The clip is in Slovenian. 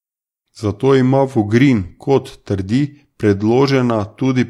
Za to ima Vogrin, kot trdi, predložena tudi